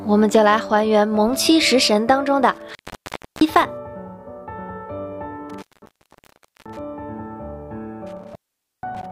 我们就来还原萌妻食神当中的饭。